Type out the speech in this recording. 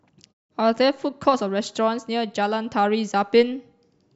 are there food courts or restaurants near Jalan Tari Zapin